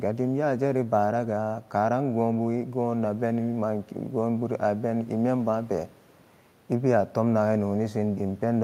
gadim nyajeri baaraga karan gonbu e gonabeni man bobu abeni membape ebewa tom nagan nonisindim pendon